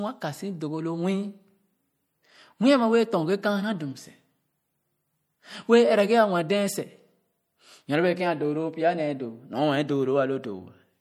ka si dogo lo nwii nwii ama wɛɛ tɔnge kaana dim seh wɛɛ ɛrɛ ghe a nwa-dee seh nyɔɔne bee kèn a doo lo pya nee doo nu ɛ doo loo a lo doo